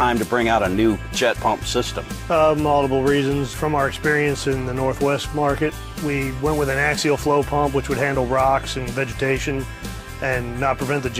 time to bring out a new jet pump system? Uh, multiple reasons. From our experience in the Northwest market, we went with an axial flow pump, which would handle rocks and vegetation and not prevent the